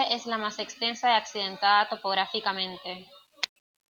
es la más extensa y accidentada topográficamente.